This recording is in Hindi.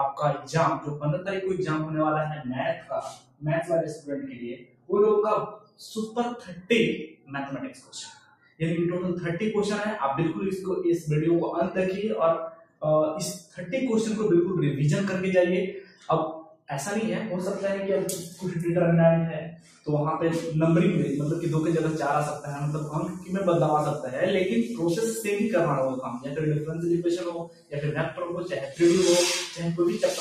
आपका एग्जाम जो पंद्रह तारीख को एग्जाम होने वाला है मैथ का मैथ वाले स्टूडेंट के लिए वो लोग का सुपर थर्टी मैथमेटिक्स क्वेश्चन यानी कि टोटल थर्टी क्वेश्चन है आप बिल्कुल इसको इस वीडियो को अंत देखिए और इस थर्टी क्वेश्चन को बिल्कुल रिविजन करके जाइए अब ऐसा नहीं है हो सकता है कि अब कुछ डिटरमिनेंट है तो वहां पे नंबरिंग में मतलब कि दो के जगह चार आ सकता है मतलब अंक की में बदलाव आ सकता है लेकिन प्रोसेस सेम ही करना होगा काम या फिर डिफरेंशियल इक्वेशन हो या फिर वेक्टर हो चाहे थ्री हो चाहे कोई भी चैप्टर